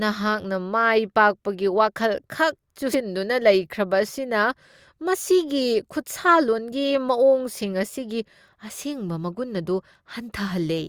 ꯅꯍꯥꯛꯅ ꯃꯥꯏꯄꯥꯛꯄꯒꯤ ꯋꯥꯈꯜꯈꯛ ꯆꯨꯁꯤꯟꯗꯨꯅ ꯂꯩꯈ꯭ꯔꯕ ꯑꯁꯤꯅ ꯃꯁꯤꯒꯤ ꯈꯨꯠꯁꯥꯂꯣꯟꯒꯤ ꯃꯋꯣꯡꯁꯤꯡ ꯑꯁꯤꯒꯤ ꯑꯁꯦꯡꯕ ꯃꯒꯨꯟ ꯑꯗꯨ ꯍꯟꯊꯍꯜꯂꯦ ꯫